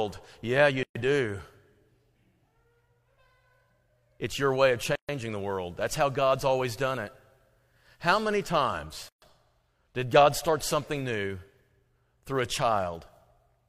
Yeah, you do. It's your way of changing the world. That's how God's always done it. How many times did God start something new through a child?